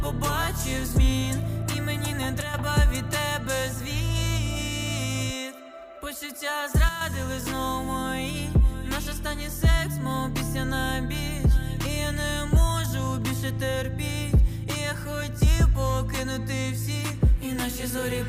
очів змін, і мені не треба від тебе звіт Почуття зрадили знову мої, наш останній секс, мов після набіж І я не можу більше терпіть, і я хотів покинути всіх і наші зорі